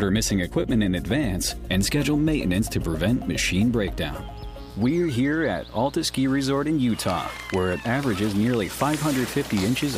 missing equipment in advance, and schedule maintenance to prevent machine breakdown. We're here at Alta Ski Resort in Utah, where it averages nearly 550 inches